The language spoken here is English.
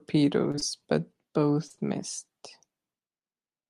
torpedoes but both missed.